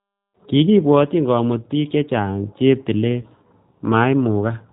Kikibwotchin komut bik chechang cheptilet .Maimukak